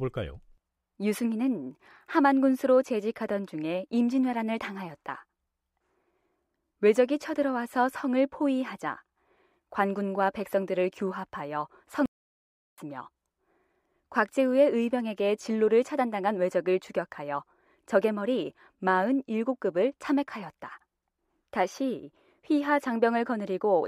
살펴볼까요? 유승인은 하만군수로 재직하던 중에 임진왜란을 당하였다. 외적이 쳐들어와서 성을 포위하자 관군과 백성들을 규합하여 성을 지켜내었으며 곽재우의 의병에게 진로를 차단당한 외적을 추격하여 적의 머리 47급을 참액하였다. 다시 휘하 장병을 거느리고